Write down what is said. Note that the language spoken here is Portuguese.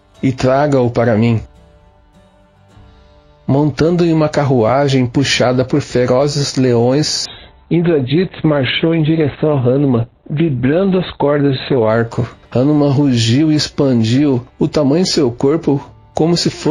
e traga-o para mim. Montando em uma carruagem puxada por ferozes leões, Indrajit marchou em direção a Hanuman, vibrando as cordas de seu arco. Hanuman rugiu e expandiu o tamanho de seu corpo como se fosse